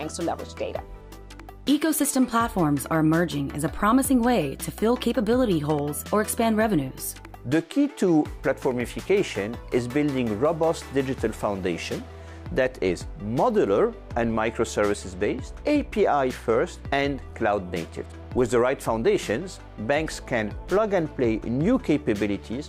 to leverage data. Ecosystem platforms are emerging as a promising way to fill capability holes or expand revenues. The key to platformification is building robust digital foundation that is modular and microservices based, API first and cloud native. With the right foundations, banks can plug and play new capabilities